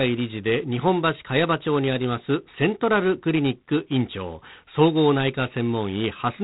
会理事で日本橋茅場町にありますセントラルクリニック院長総合内科専門医蓮